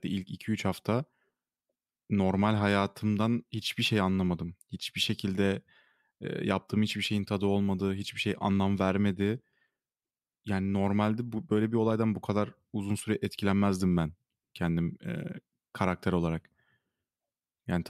ilk 2-3 hafta normal hayatımdan hiçbir şey anlamadım. Hiçbir şekilde e, yaptığım hiçbir şeyin tadı olmadı. Hiçbir şey anlam vermedi. Yani normalde bu böyle bir olaydan bu kadar uzun süre etkilenmezdim ben. Kendim e, karakter olarak. Yani